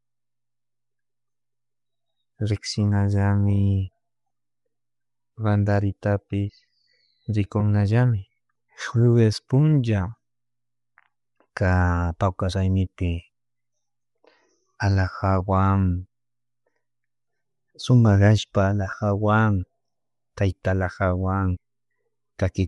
rikzinallami pandaritapik ricunallami jueves puncha pawkar raymipi alajawam sumak ashpa alajawan tayta alajawan